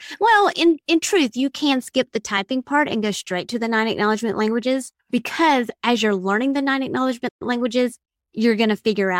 Well, in, in truth, you can skip the typing part and go straight to the nine acknowledgement languages because as you're learning the nine acknowledgement languages, you're going to figure